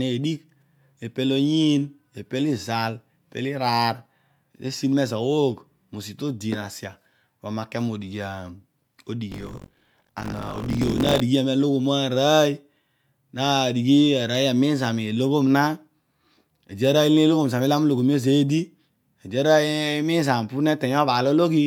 needigh apel oyiin, apel zal, epel traar te esi ni mezo bho oogh mo ose to diin asia bhos ami make mo dighi odigh obho and odigh: obho ma dighi am aloghomuan rooy nadigha arooy emiin zami aloghom na ede arowy olo neeloghom zami olo. ami orloghom io zeedi, ede arooy miin zami pu ne leny obaalo loghi